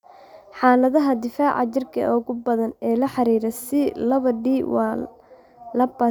Xaaladaha difaaca jirka ee ugu badan ee la xiriira C laba D waa lupus